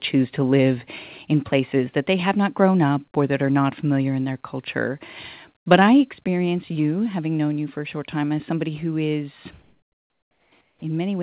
choose to live in places that they have not grown up or that are not familiar in their culture. But I experience you, having known you for a short time, as somebody who is in many